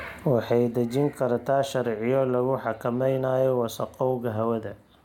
Waxay dejin kartaa sharciyo lagu xakameynayo wasakhowga hawada.